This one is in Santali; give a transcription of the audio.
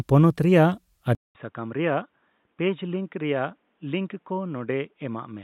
ᱯᱚᱱᱚᱛ ᱨᱮᱭᱟᱜ ᱟᱹᱨᱚᱡᱤ ᱥᱟᱠᱟᱢ ᱨᱮᱭᱟᱜ ᱯᱮᱞᱡ ᱞᱤᱝᱠ ᱨᱮᱭᱟᱜ ᱞᱤᱝᱠᱚ ᱱᱚᱰᱮ ᱢᱮᱵᱟᱜᱼᱢᱮ᱾